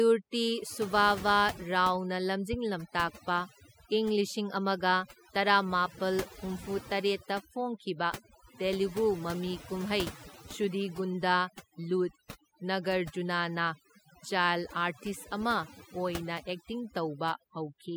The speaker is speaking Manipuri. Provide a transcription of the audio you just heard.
ꯑꯗꯨꯔꯇꯤ ꯁꯨꯕꯕꯥ ꯔꯥꯎꯅ ꯂꯝꯖꯤꯡ ꯂꯝꯇꯥꯛꯄ ꯏꯪ ꯂꯤꯁꯤꯡ ꯑꯃꯒ ꯇꯔꯥꯃꯥꯄꯜ ꯍꯨꯝꯐꯨꯇꯔꯦꯠꯇ ꯐꯣꯡꯈꯤꯕ ꯇꯦꯂꯨꯒꯨ ꯃꯃꯤꯀꯨꯝꯍꯩ ꯁꯨꯗꯤꯒꯨꯟꯗꯂꯨꯗ ꯅꯥꯒꯔꯖꯨꯅꯥꯅ ꯆꯥꯢꯜ ꯑꯥꯔꯇꯤꯁꯠ ꯑꯃ ꯑꯣꯏꯅ ꯑꯦꯛꯇꯤꯡ ꯇꯧꯕ ꯍꯧꯈꯤ꯫